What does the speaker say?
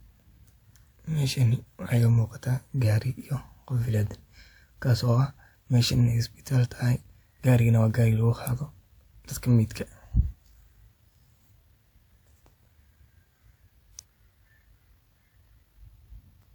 Meshani waxa iga muqata Gari iyo qoflaad kasi oo ah iney isbital tahay Gari gaan waa Gari lagu qaato daadka medka.